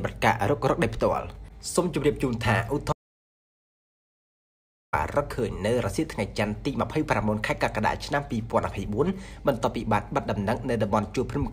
បត្តិការរុករកដោយផ្ទាល់។សូមជម្រាបជូនថាឧទ្ធបានរកឃើញនៅរសៀលថ្ងៃច័ន្ទទី29ខែកក្កដាឆ្នាំ2024បន្ទាប់ពីបានបាត់ដំណឹងនៅតំបន់ជួរភ្នំ